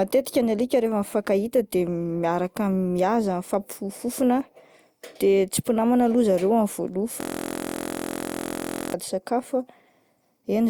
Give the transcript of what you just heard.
matetika ny alika rehefa mifankahita dia miaraka mihaza ,mifampifofofofona de tsy mpinamana lo zareo amin'ny voalo fa mitady sakafo ah, eny